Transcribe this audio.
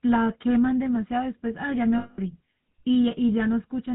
la queman demasiado, después, ay, ya me Y, y ya no escuchan